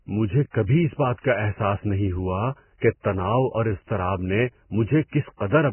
مجھے کبھی اس بات کا احساس نہیں ہوا کہ تناؤ اور اضطراب نے مجھے کس قدر